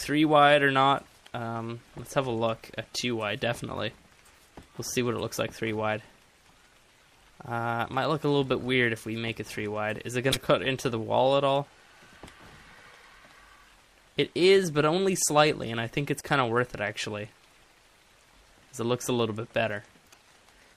three wide or not. Um, let's have a look at two wide, definitely. We'll see what it looks like three wide. Uh, it might look a little bit weird if we make it three wide. Is it going to cut into the wall at all? It is, but only slightly, and I think it's kind of worth it, actually. Because it looks a little bit better.